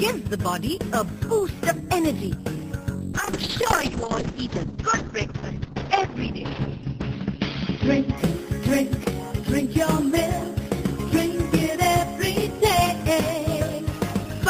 gives the body a boost of energy. I'm sure you all eat a good breakfast every day. Drink, drink, drink your milk. Drink it every day.